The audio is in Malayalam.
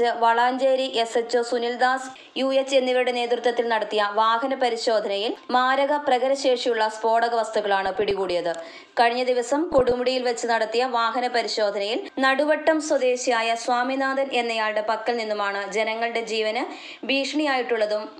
Valanchery S H O Sunildas U H എന്നിവരുടെ നേതൃത്വത്തിൽ നടത്തിയ വാഹന പരിശോധനയിൽ മാരക പ്രകരശേഷിയുള്ള സ്ഫോടക വസ്തുക്കളാണ് പിടികൂടിയത് കഴിഞ്ഞ ദിവസം കൊടുമുടിയിൽ വെച്ച് നടത്തിയ വാഹന പരിശോധനയിൽ നടുവട്ടം സ്വദേശിയായ സ്വാമിനാഥൻ എന്നയാളുടെ പക്കൽ നിന്നുമാണ് ജനങ്ങളുടെ ജീവന് ഭീഷണിയായിട്ടുള്ളതും